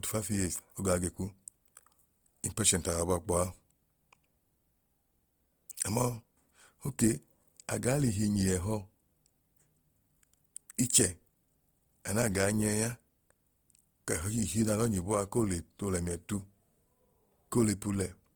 45 years ogaa gekwu, impatient a yẹbọ kpọa. Amọọ okee agaa l'ihi nyi ẹhọ ichẹ anaa gaa nyẹ a ke ihi naa nọọ nyi bọọ a koo l'ẹmiẹ tu koo lepu lẹ